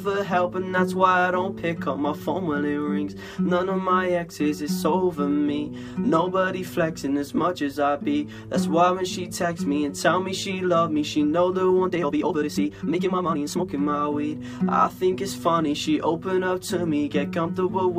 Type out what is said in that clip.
for help, and that's why I don't pick up my phone when it rings. None of my exes is over me. Nobody flexing as much as I be. That's why when she texts me and tell me she loved me She know that one day I'll be over the sea Making my money and smoking my weed I think it's funny, she opened up to me Get comfortable